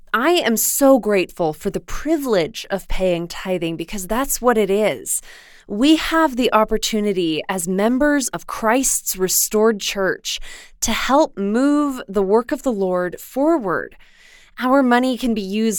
I am so grateful for the privilege of paying tithing because that's what it is. We have the opportunity as members of Christ's restored church to help move the work of the Lord forward. Our money can be used